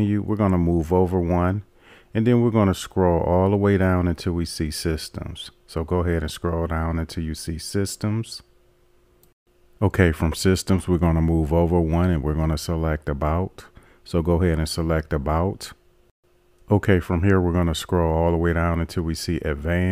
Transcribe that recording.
menu, we're going to move over one and then we're going to scroll all the way down until we see systems. So go ahead and scroll down until you see systems. Okay, from systems, we're going to move over one and we're going to select about. So go ahead and select about. Okay, from here we're going to scroll all the way down until we see Advanced